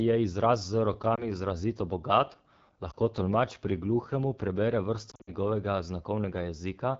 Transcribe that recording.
je izraz z rokami izrazito bogat, lahko tolmač pri gluhemu prebere vrsto njegovega znakovnega jezika,